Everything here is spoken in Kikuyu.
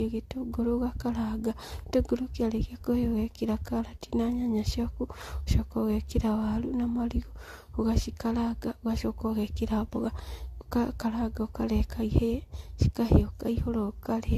gĩtũngũrũ ũgakaranga. Gĩtũngũrũ kĩarĩkia kũhĩa ũgekĩra karati na nyanya ciaku, ũgacoka ũgekĩra waru na marigũ, ũgacikaranga, ũgacoka ũgekĩra mboga, ũgakaranga, ũkareka ihĩe, cikahĩa ũkaihũra ũkarĩa.